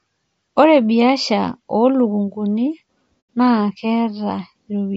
Ore biasha oo lukunkuni naa keeta